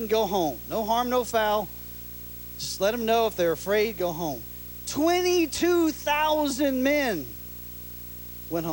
can go home. No harm, no foul. Just let them know if they're afraid, go home. 22,000 men went